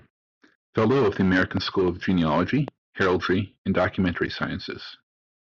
Fellow of the American School of Genealogy, Heraldry and Documentary Sciences.